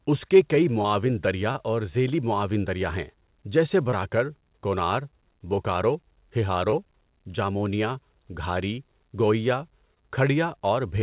اس کے کئی معاون دریا اور ذیلی معاون دریا ہیں، جیسے براکر، کونار، بوکارو، ہہارو، جامونیا، گھاری، گوئیا، کھڈیا اور